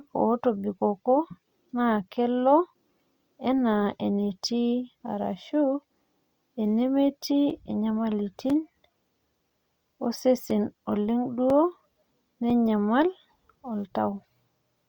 otoibikoko na kelo anaa enetii arashu enemetii inyamalitin osesen oleng duo enyamali oltau